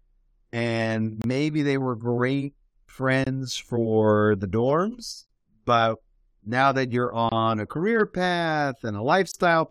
And maybe they were great friends for the dorms, but now that you're on a career path and a lifestyle